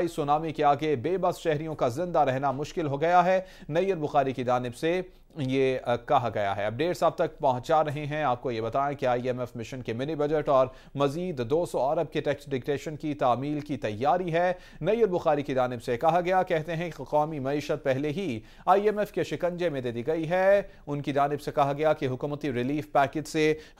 tsunami کے آگے بے بس شہریوں کا زندہ رہنا مشکل ہو گیا ہے نیت بخاری کی جانب سے یہ کہا گیا ہے اپڈیٹس آپ تک پہنچا رہے ہیں آپ کو یہ بتائیں کہ آئی ایم ایف مشن کے منی بجٹ اور مزید دو سو عرب کے ٹیکس ڈکٹیشن کی تعمیل کی تیاری ہے نئی بخاری کی جانب سے کہا گیا کہتے ہیں کہ قومی معیشت پہلے ہی آئی ایم ایف کے شکنجے میں دے دی گئی ہے ان کی جانب سے کہا گیا کہ حکومتی ریلیف پیکج سے